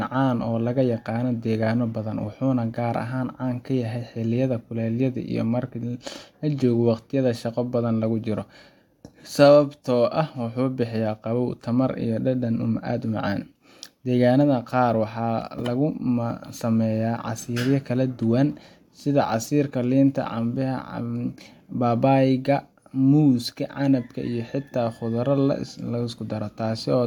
can oo lagaaqano deegano badan. Wuxuna gaar ahaan caan ku yahy xiliyada kuleel yada iyo marki lajoogo waqtiyada shaqo badan lagujiro sawabtoo ah wuxu bixiya qawoow tamar iyo dadan aad umacaan . Deeganada qaar waxa lagusameyaa casiiriya kaladuwan sida casiirka liinta, canbaxa, babayga, muuska, canabka iyo xita qudura liskudaro taasi oo